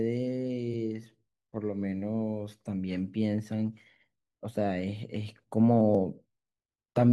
ustedes por lo menos también piensan, o sea, es, es como, tam-